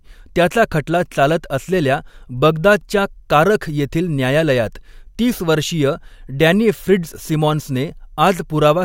त्याचा खटला चालत असलेल्या बगदादच्या कारख येथील न्यायालयात, तीस वर्षीय डॅनि फिट्झसिमॉन्सने आज पुरावा